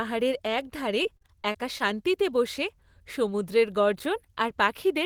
পাহাড়ের একধারে একা শান্তিতে বসে সমুদ্রের গর্জন আর পাখিদের